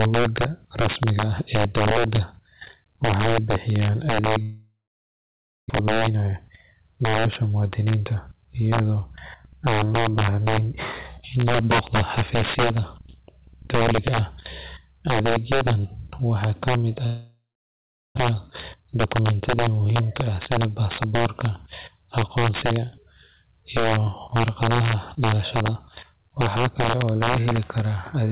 Bogagga rasmiga ah ee dowladda waxay bixiyaan adeegyo fududeynaya nolosha muwaadiniinta, iyadoo aan loo baahnayn in la booqdo xafiisyada dowliga ah. Adeegyadan waxaa ka mid dukumeentiyada muhiimka ah sida baasaboorka, aqoonsiga, iyo warqadda dhalashada. Waxa kale oo laga heli karaa